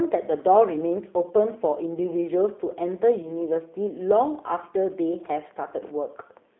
that the door remains open for individuals to enter university long after they have started work